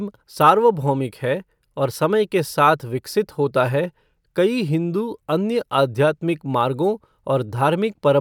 सार्वभौमिक है और समय के साथ विकसित होता है, कई हिंदू अन्य आध्यात्मिक मार्गों और धार्मिक